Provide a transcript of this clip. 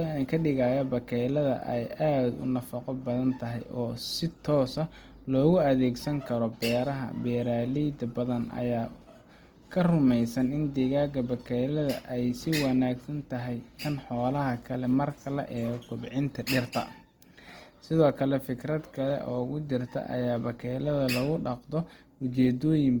ah in digada bakeylaha ay aad u nafaqo badan tahay oo si toos ah loogu adeegsan karo beeraha. Beeraley badan ayaa rumeysan in digada bakeylaha ay ka wanaagsan tahay tan xoolaha kale marka la eego kobcinta dhirta. Sidoo kale, fikrad kale oo jirta waa in bakeylaha lagu dhaqdo ujeeddooyin